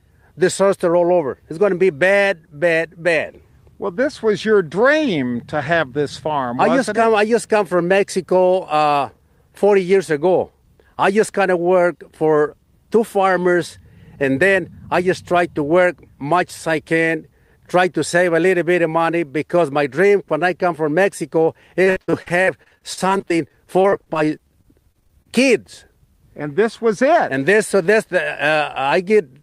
disaster all over. It's going to be bad, bad, bad. Well, this was your dream to have this farm. I just come. It? I just come from Mexico uh, 40 years ago. I just kind of work for two farmers, and then I just try to work much as I can, try to save a little bit of money because my dream when I come from Mexico is to have something for my kids. And this was it. And this, so that's the, uh, I get